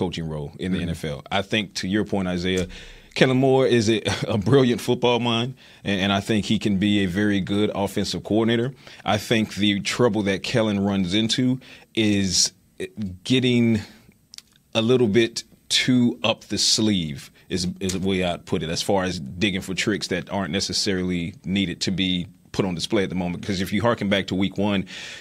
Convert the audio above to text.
coaching role in the mm-hmm. NFL. I think, to your point, Isaiah. Kellen Moore is a, a brilliant football mind, and, and, I think he can be a very good offensive coordinator. I think the trouble that Kellen runs into is getting a little bit too up the sleeve is is the way I'd put it. As far as digging for tricks that aren't necessarily needed to be put on display at the moment. Because if you harken back to week one,